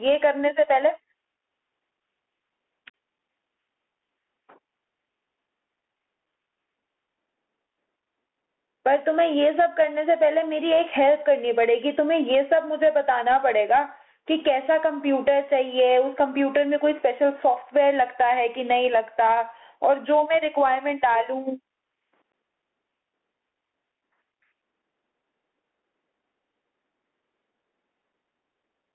ये करने से पहले पर तुम्हें ये सब करने से पहले मेरी एक हेल्प करनी पड़ेगी तुम्हें ये सब मुझे बताना पड़ेगा कि कैसा कंप्यूटर चाहिए उस कंप्यूटर में कोई स्पेशल सॉफ्टवेयर लगता है कि नहीं लगता और जो मैं रिक्वायरमेंट डालूं